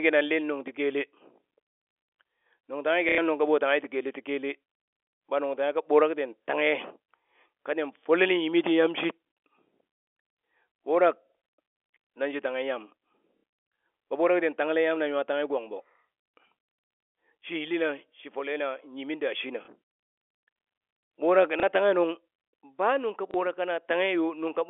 kinaŋ lin nuŋ ti kele nuŋ tanghe kina nuŋka ɓo tanghe ti kele ti kele, ɓa nungtanghe ka ɓurak tin tanghe, katin foleni yimiti yamshit ɓurak naŋshi tanghe nyam ɓa ɓurak tin tangle nyamna nwa tanghe gong ɓo shi yillina shi folena yimi da shina ɓurak na tanghe nuŋ ba nungka ɓurak kana tanghe yo nuŋ ka